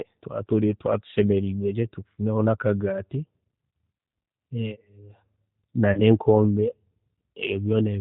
twaaba tushemeriirwe gye tutungeyo nakagaati, na nenkoombe ebyo byoona